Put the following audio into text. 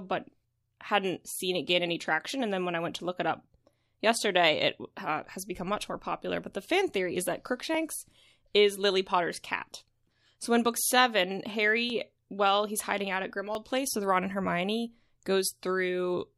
but hadn't seen it gain any traction. And then when I went to look it up, yesterday, it uh, has become much more popular. But the fan theory is that Crookshanks is Lily Potter's cat. So in book seven, Harry, well, he's hiding out at Grimmauld Place with Ron and Hermione, goes through